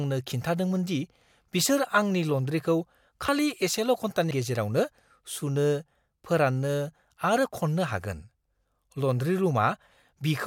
आंनो खिन्थादोंमोन दि बिसोर आंनि लन्ड्रीखौ खालि एसेल' घन्टानि गेजेरावनो सुनो, फोराननो आरो खन्नो हागोन। लन्ड्री रुमआ बिखौ